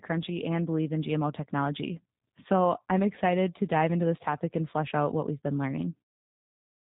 crunchy and believe in GMO technology. So, I'm excited to dive into this topic and flesh out what we've been learning both of